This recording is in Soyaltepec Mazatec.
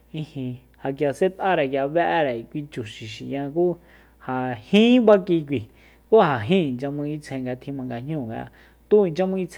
ijin ja k'ia s'et'are k'ia be'ere kui chu xixiya ku jin bakikui ku ja jin incha manguitsjae nga jñúu nga tu inchya manguitsjaere